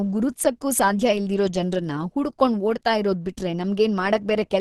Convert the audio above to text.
ಗುರುತ್ಸಕ್ಕೂ ಸಾಧ್ಯ ಇಲ್ದಿರೋ ಜನ್ರನ್ನ ಹುಡುಕ್ಕೊಂಡ್ ಓಡ್ತಾ ಇರೋದ್‌ ಬಿಟ್ರೆ ನಮ್ಗೇನ್ ಮಾಡಕ್ಬೇರೆ